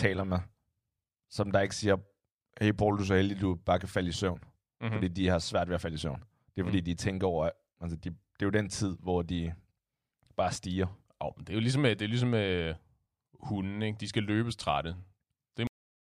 taler med, som der ikke siger, hey Paul, du er så heldig, du bare kan falde i søvn. Mm-hmm. Fordi de har svært ved at falde i søvn. Det er fordi, mm. de tænker over, altså de, det er jo den tid, hvor de bare stiger. Oh, det er jo ligesom, det er ligesom øh, hunden, ikke? de skal løbes trætte. Det er fordi,